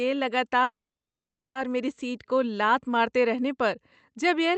کے لگاتار میری سیٹ کو لات مارتے رہنے پر جب ایئر